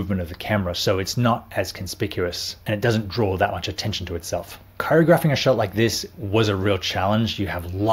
movement of the camera. So it's not as conspicuous and it doesn't draw that much attention to itself choreographing a shot like this was a real challenge. You have lots